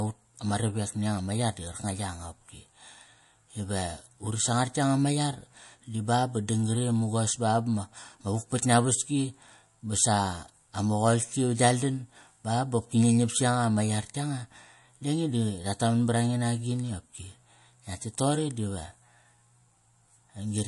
ama ravek ni yanga ma yar di qarkanga yanga qopki. I uri samgar yanga ma yar di ba ba dang gari mugos ba ba ma, ma vukpat ngia vaski ba sa ama qolki va gial dan ba bopki ngi ngiap si yanga ma yar yanga, ol ainge di ra taman bara nge na agini opki. Ngia tet toaori dive ngiun